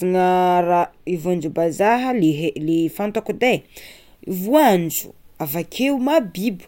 karazagna raha i voanjombazaha le he- le fantako edy e: voanjo avakeo mahabibo,